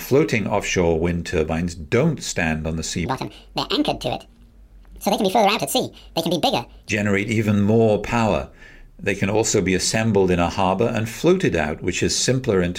floating offshore wind turbines don't stand on the sea bottom, they're anchored to it. So they can be further out at sea, they can be bigger, generate even more power. They can also be assembled in a harbor and floated out, which is simpler in